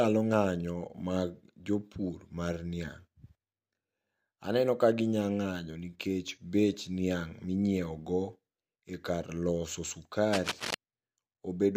nga'nyo mag jopur mar niang'. Aneno ka ginya ng'anyo nikech bech niang' minyieogo e kar loso sukari, obedo